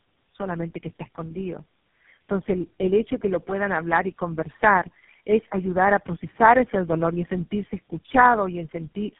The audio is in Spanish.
solamente que está escondido. Entonces, el, hecho que lo puedan hablar y conversar es ayudar a procesar ese dolor y a sentirse escuchado y,